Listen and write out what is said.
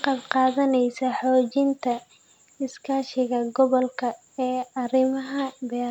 qayb qaadanaysaa xoojinta iskaashiga gobolka ee arrimaha